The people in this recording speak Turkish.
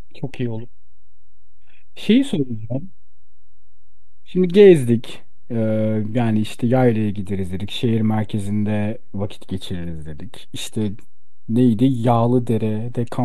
çok iyi olur. Şeyi soracağım. Şimdi gezdik. Ee, yani işte yaylaya gideriz dedik. Şehir merkezinde vakit geçiririz dedik. İşte neydi? Yağlıdere'de kamp